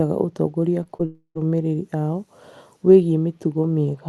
ũtongoria kũrĩ arũmĩrĩri ao wĩgiĩ mĩtugo mĩega.